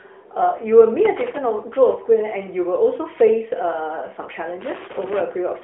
uh you will meet a different uh group of 贵人 and you will also face uh some challenges over a period of